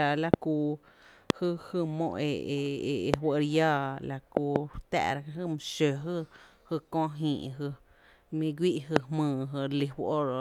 jmí’ ba ‘my’n jmⱥⱥ tá jö e nɇɇ xa, xa nɇɇ xa my my jóoó, xa mý jó mý jö kuⱥ’ kiee’ my jó, my jö, mý jö xⱥⱥ’ re faa’ra